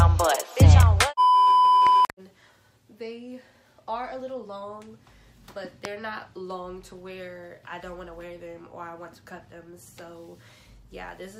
I'm bussin'. They are a little long but they're not long to where I don't want to wear them or I want to cut them so yeah, this